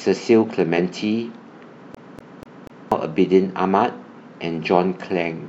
Cecil Clementi Abidin Ahmad and John Clang